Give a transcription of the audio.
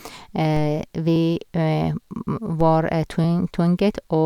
Vi var tvung tvunget å...